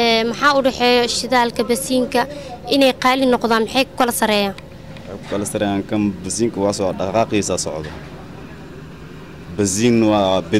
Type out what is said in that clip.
eh, maxaa u dhexeeya shidaalka basiinka inay qaali noqdaan maxay ku kala sareeyaan kan basiinka waa dhaqaaqiisa socdo بنزين وبدب